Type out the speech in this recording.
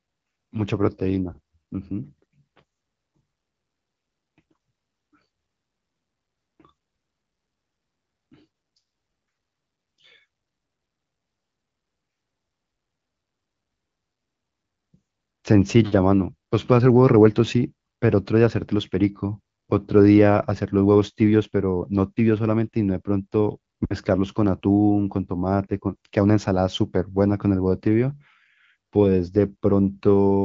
Mucha proteína. Ujú. Sencilla, mano. Pues puedo hacer huevos revueltos, sí, pero otro día hacértelos perico. Otro día hacer los huevos tibios, pero no tibios solamente, y no de pronto mezclarlos con atún, con tomate, con... queda una ensalada súper buena con el huevo tibio. Puedes de pronto